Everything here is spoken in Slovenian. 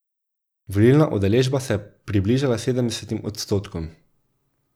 Volilna udeležba se je približala sedemdesetim odstotkom.